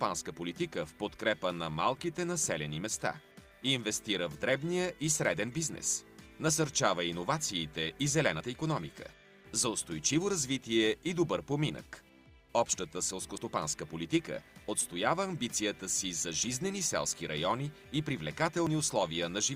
политика в подкрепа на малките населени места. Инвестира в дребния и среден бизнес. Насърчава иновациите и зелената економика. За устойчиво развитие и добър поминък. Общата селскостопанска политика отстоява амбицията си за жизнени селски райони и привлекателни условия на